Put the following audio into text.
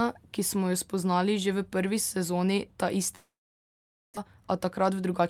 ki smo jo spoznali že v prvi sezoni taistega a takrat v drugačni